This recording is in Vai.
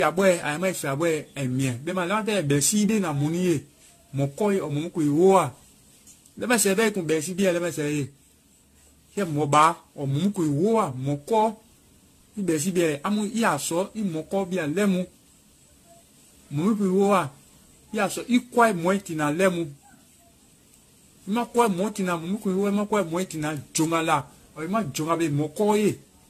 fiabɔɛ, a ya ma i fiabɔɛ ai miiɛ. Lamataŋ i bɛ bɛsii be na mɔ nu ye, mɔkɔ ɔɔ mɔmu kuŋ i kɔɛ wooa. Leŋmɛsɛ bɛ. I kuŋ bɛsii be ya leŋmɛsɛ ye kɛ mɔ baa or mɔ mu kuŋ i wooa. ɔɔ mɔ kɔɔ. I bɛsii be a ye. Amu i ya sɔ i mɔkɔ bia lɛimu. Mɔ mu kuŋ i wooa, i ya sɔ i koai mɔɛ tiina lɛimu. I ma koai mɔɛ tiina-mɔ mu kuŋ i woa, i ma koae mɔ tiina joŋga la. ɔɔ i ma jonga be mɔkɔ ye.